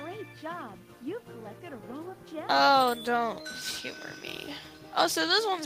Oh, don't humor me. Oh, so those ones